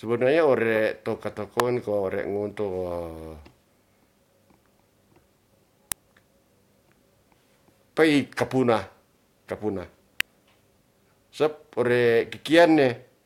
Sebenarnya ore to katakon ko ore nguntu, pei kapuna, kapuna sep ore kikiane